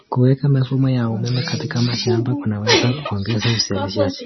Kuweka mifumo ya umeme katika mashamba kunaweza kuongeza uzalishaji.